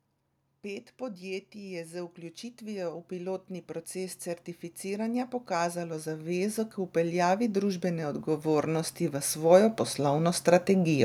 Pet podjetij je z vključitvijo v pilotni proces certificiranja pokazalo zavezo k vpeljavi družbene odgovornosti v svojo poslovno strategijo.